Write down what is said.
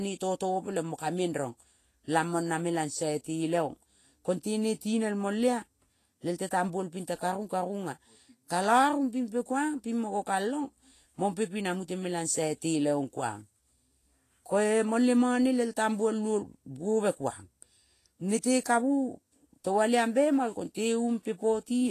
ne totomo peleng mo kamendrong lamong na melangso iteleong. Konte ne tinel molea lel te tambuol pite karung, karunga. Kala rumpi pe kuang pimo gokalong mompe pi na mute melangso iteleong kuang. Koe mole mane lel tambuol luol buove kuang. Nete kavu tomoliambe mol konte umpe potie